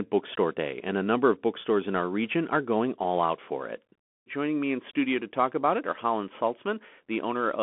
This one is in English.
Bookstore Day, and a number of bookstores in our region are going all out for it. Joining me in studio to talk about it are Holland Saltzman, the owner of